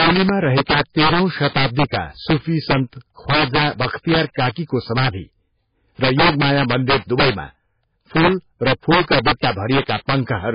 महरौलीमा रहेका तेह्रौँ शताब्दीका सुफी सन्त ख्वाजा बख्तियार काकीको समाधि र योगमाया मन्दिर दुवैमा फुल र फुलका बुट्टा भरिएका पङ्खाहरू